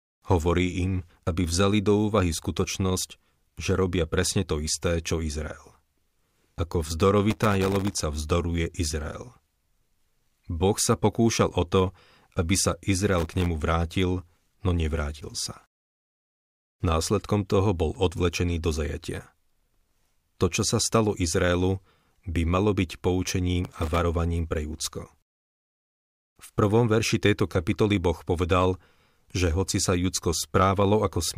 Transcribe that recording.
Hovorí im, aby vzali do úvahy skutočnosť, že robia presne to isté, čo Izrael. Ako vzdorovitá jalovica vzdoruje Izrael. Boh sa pokúšal o to, aby sa Izrael k nemu vrátil, no nevrátil sa. Následkom toho bol odvlečený do zajatia. To, čo sa stalo Izraelu, by malo byť poučením a varovaním pre Judsko. V prvom verši tejto kapitoly Boh povedal, že hoci sa Judsko správalo ako